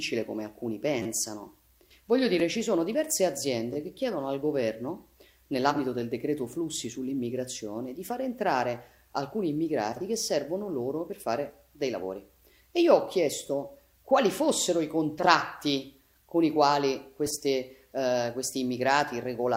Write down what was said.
come alcuni pensano. Voglio dire, ci sono diverse aziende che chiedono al governo, nell'ambito del decreto flussi sull'immigrazione, di far entrare alcuni immigrati che servono loro per fare dei lavori. E io ho chiesto quali fossero i contratti con i quali queste, eh, questi immigrati irregolari